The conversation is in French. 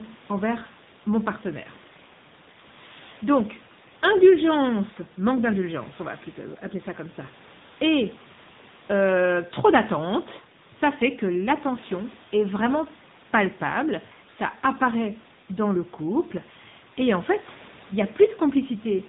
envers mon partenaire. Donc, indulgence, manque d'indulgence, on va plutôt appeler ça comme ça, et euh, trop d'attentes, ça fait que l'attention est vraiment palpable, ça apparaît dans le couple, et en fait, il n'y a plus de complicité